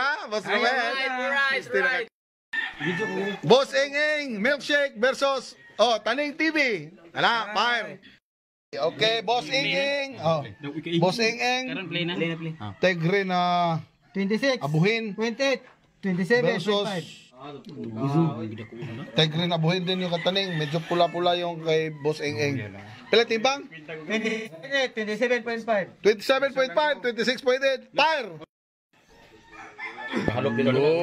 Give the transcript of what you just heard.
Boss Robert. Right, right, right. Boss Engeng, milkshake versus oh, Taning TV. Ala, fire. Okay, Boss Engeng. Oh. Boss Engeng. Karon play na. Play na play. Tegre na 26. Abuhin. 28 versus 27.5. Tigre na buhin din yung kataning. Medyo pula-pula yung kay Boss Eng Eng Pila timbang? 26.8, 27.5. 27.5, 26.8. Tire! Halop din ulo.